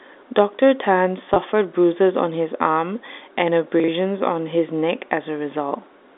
Doctor Tan suffered bruises on his arm and abrasions on his neck as A result